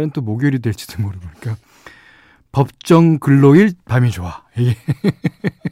또 목요일이 될지도 모르고 그러니까 법정 근로일 밤이 좋아. 이게